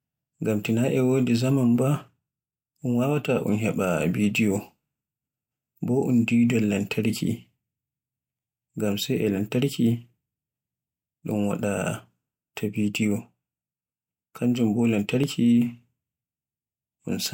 ngam tina e wodi zaman ba, un wawaata un heba bidiyo, boo un didol lamtarki, ngam sai e lamtarki un wadaata bidiyo, kanjum bo lamtarki un